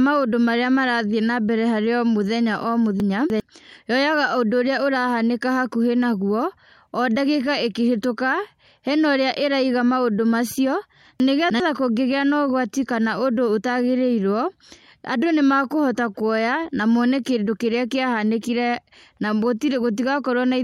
maũndũ marĩa marathiĩ na mbere harĩ o mũthenya o mũthenya, yoyaga ũndũ ũrĩa ũrahanĩka hakuhĩ naguo, o ndagĩka ĩkĩhĩtũka, hena ũrĩa ĩraiga maũndũ macio, na nĩgetha kũngĩgĩa na ũgwati kana ũndũ ũtagĩrĩirwo, andũ nĩmekũhota kũoya, na mone kĩndũ kĩrĩa kĩahanĩkire, na gũtirĩ, gũtigakorwo na